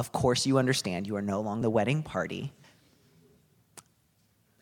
Of course, you understand you are no longer the wedding party.